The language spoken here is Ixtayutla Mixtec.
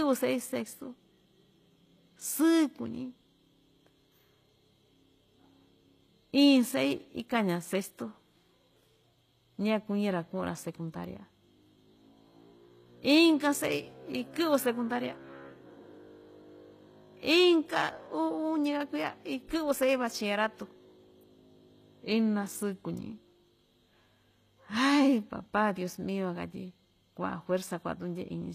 seꞌi sextu sɨɨ kuñi, iin seꞌi ikaña sestu, ñakuñi‑ra kuꞌu‑ra sekundaria inka seꞌi ikɨꞌvɨ sekundaria, inka uu uñi‑ka kuiya, ikɨꞌvɨ seꞌi vachilleratu ina sɨɨ kuñi hay papa dios mio katyi kuaꞌa fuerza kuaꞌa tuꞌun‑ndyee iñi